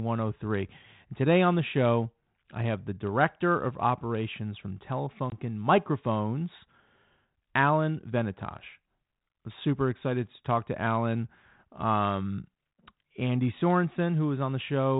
103. And today on the show, I have the director of operations from Telefunken Microphones, Alan Venetosh. super excited to talk to Alan. Um, Andy Sorensen, who was on the show,